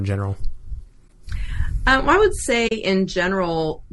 general? Um, I would say in general